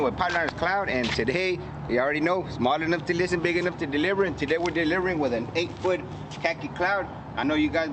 with Pipeliners Cloud, and today, you already know, small enough to listen, big enough to deliver, and today we're delivering with an 8-foot khaki cloud. I know you guys